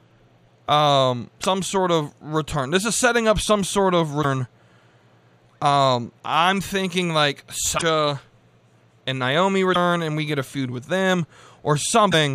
um, some sort of return. This is setting up some sort of return. Um, I'm thinking like Sasha and Naomi return and we get a feud with them or something.